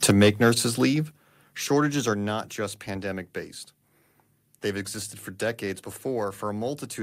to make nurses leave, shortages are not just pandemic based. They've existed for decades before for a multitude